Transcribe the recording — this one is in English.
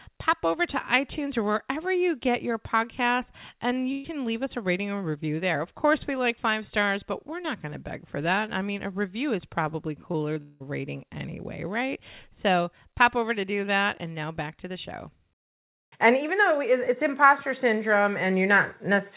pop over to iTunes or wherever you get your podcast and you can leave us a rating or review there. Of course, we like five stars, but we're not going to beg for that. I mean, a review is probably cooler than a rating anyway, right? So pop over to do that. And now back to the show. And even though it's imposter syndrome and you're not necessarily